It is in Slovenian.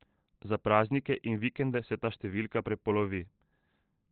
Za praznike in vikende se ta številka prepolovi.